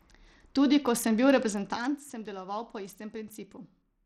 Tudi ko sem bil reprezentant, sem deloval po istem principu.